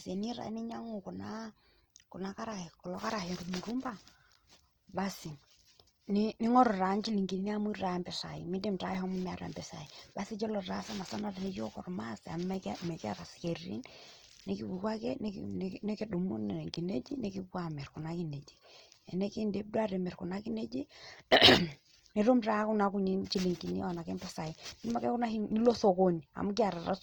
Teniyeu ninyang'u taa kulo karash le mitumba ningoru naa inchilingini amu eyeu taa mpisai, miidnim taa amu mieta mpisaii, basi iyolo taa sana sana yook irmaasai amu mikieta siaritin, nikipuku ake nikidumu nenia nkineji nikipo aamirr kuna kineji, enikiindip doi aatimir kuna kineji nitum taa kuna kunini inchilingini onaake empesai, nilo esokoni amu kietaa taa